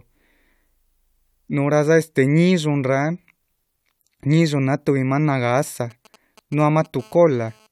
núhueradza ñísh´unraa, ñísh´un náha tuhbi maan nagáhsa, nuamha tu cola